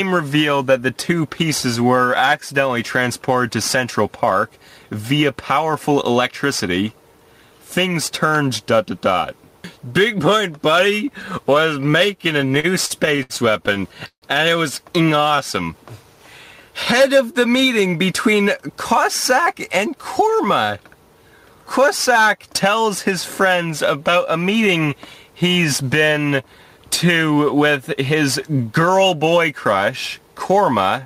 revealed that the two pieces were accidentally transported to Central Park via powerful electricity, things turned dot dot dot. Big Point Buddy was making a new space weapon, and it was awesome. Head of the meeting between Cossack and Korma. Kusak tells his friends about a meeting he's been to with his girl-boy crush, Korma.